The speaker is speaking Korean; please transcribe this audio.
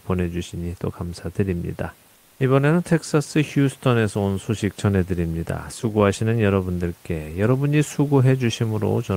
보내주시니 또 감사드립니다. 이번에는 텍사스 휴스턴에서 온 소식 전해드립니다. 수고하시는 여러분들께 여러분이 수고해 주심으로